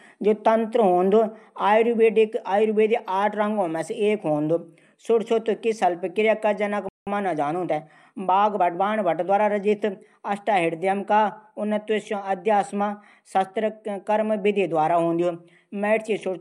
जू तंत्र हूदू आयुर्वेदिक आठ रंगो मा से ऐक हूदू सुसुप्त की शल्यक्रिया का जनक मने जांदू बाणभट द्वारा रचित अष्टाध्यायी सत्कर्म विधी द्वारा हूंदू महर्षि सुष्त